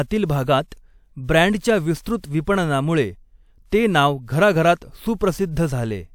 आतील भागांत ब्रँडच्या विस्तृत विपणनामुळे ते नाव घराघरात सुप्रसिद्ध झाले.